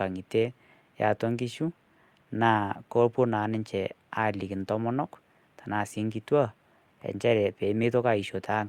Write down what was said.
tonkag'itee eatua nkishuu naa kepuo naa ninshe aliki ntomonok tana sii nkitua enshere pemeitokii aishoo